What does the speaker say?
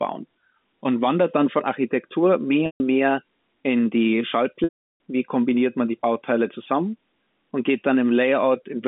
aufbauen? Und wandert dann von Architektur mehr und mehr in die Schaltpläne. Wie kombiniert man die Bauteile zusammen? Und geht dann im Layout im